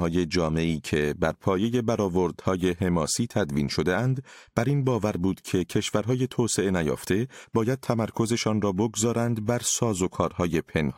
های جامعی که بر پایه برآوردهای حماسی تدوین شده اند، بر این باور بود که کشورهای توسعه نیافته باید تمرکزشان را بگذارند بر ساز و کارهای پنهان